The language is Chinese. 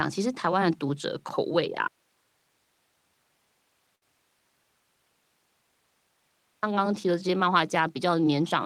响，其实台湾的读者口味啊像刚刚提的这些漫画家比较年长